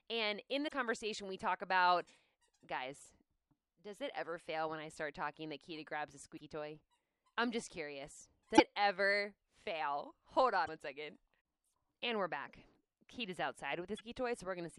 And in conversation, we talk about guys. Does it ever fail when I start talking that Kita grabs a squeaky toy? I'm just curious. it ever fail? Hold on one second. And we're back is outside with his squeaky toy, so we're going to see